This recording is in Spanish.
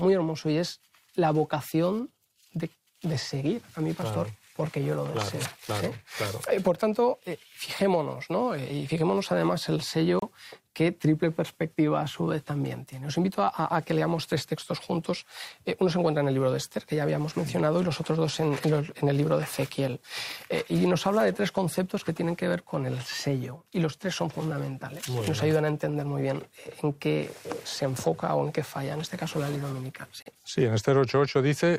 muy hermoso, y es la vocación de de seguir a mi pastor porque yo lo deseo. Claro, eh, por tanto, eh, fijémonos, ¿no? Eh, y fijémonos además el sello que triple perspectiva a su vez también tiene. Os invito a, que leamos tres textos juntos. uno se encuentra en el libro de Esther, que ya habíamos mencionado, y los otros dos en, el libro de Ezequiel. y nos habla de tres conceptos que tienen que ver con el sello, y los tres son fundamentales. nos ayudan a entender muy bien en qué se enfoca o en qué falla, en este caso la ley dominical. Sí, sí en Esther 8.8 dice,